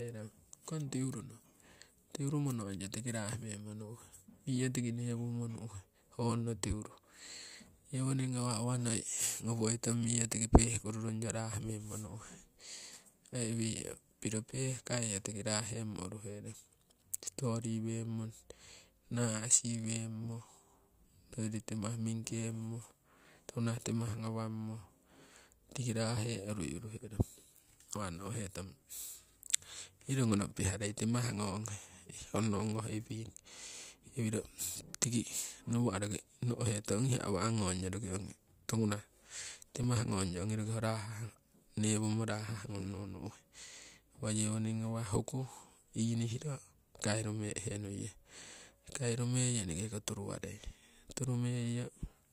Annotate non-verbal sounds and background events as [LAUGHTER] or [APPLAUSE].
rong kong tuiruno tuiru mononyo tiki rahmemmo nu'hee miyo tiki newummo nu'he hoono tuiru, yewoning ngawah uwa noi ngowoi tong miyo tiki [NOISE] pehkuru runnyo rahmemo nu'he, impa iwiro pehkaiyo tiki rah hemmo uruherong nasiweemo, hoiyori timah mingkemo toku nah timah ngawamo, tiki rahee urui uruherong. nawa' no'hetong [NOISE] iro ngono piharei timah ngonghee, ehkonno ongoh iwing iwiro tiki nawa' roki no'he tong ong hiya awa'a ngonyo ogi toku nah timah ngon yo newummo roki ho rahah ngung newummo nu'nuhe uwa yewoning ngawah huku inihiro kairumeehe nuiye kairu meiyo eneke ko turu warei. Turu meiyo